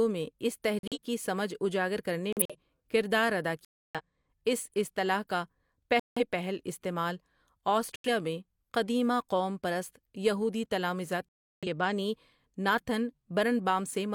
میں اس تحریک کی سمجھ اجاگر کرنے کردار ادا اس اصطلاح کا پہلے پہل استعمال آسٹریا میں قدیمہ قوم پرست یہودی تلامذہ کے بانی ناتھن برنبام